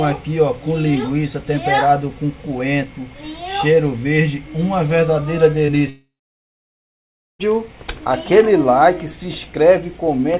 aqui, ó, com linguiça, temperado com coentro, cheiro verde. Uma verdadeira delícia, vídeo? Aquele like, se inscreve, comenta,